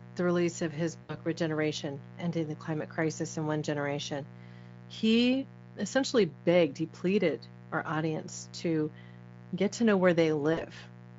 the release of his book, Regeneration Ending the Climate Crisis in One Generation. He essentially begged, he pleaded our audience to get to know where they live